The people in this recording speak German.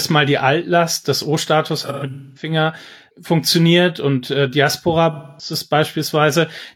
es mal die Altlast, das O-Status hat mit Webfinger funktioniert und äh, Diaspora es beispielsweise.